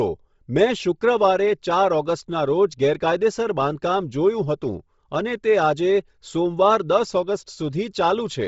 'મેં શુક્રવારે, ચાર ઓગસ્ટના રોજ ગેરકાયદેસર બાંધકામ જોયું હતું અને તે આજે, સોમવાર, દસ ઓગસ્ટ સુધી ચાલુ છે.'